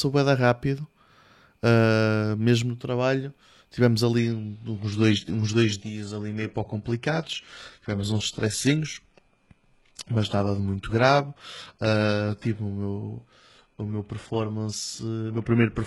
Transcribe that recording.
bem rápido, uh, mesmo no trabalho. Tivemos ali uns dois, uns dois dias ali meio pouco complicados, tivemos uns stressinhos, mas nada de muito grave. Uh, tive o meu, o meu performance, o meu primeiro